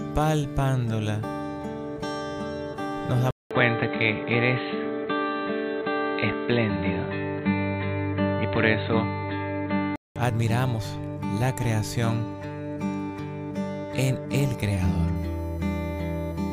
palpándola, nos damos cuenta que eres espléndido. Y por eso admiramos la creación en el Creador.